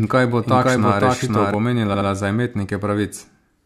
In kaj bo takšna rešitev pomenila za imetnike pravic?